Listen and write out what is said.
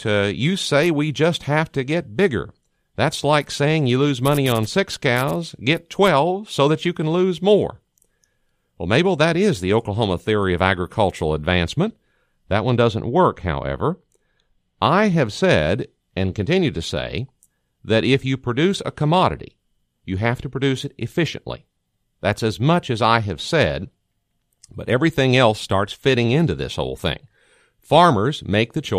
uh, You say we just have to get bigger. That's like saying you lose money on six cows, get 12 so that you can lose more. Well, Mabel, that is the Oklahoma theory of agricultural advancement. That one doesn't work, however. I have said, and continue to say, that if you produce a commodity, you have to produce it efficiently. That's as much as I have said, but everything else starts fitting into this whole thing. Farmers make the choice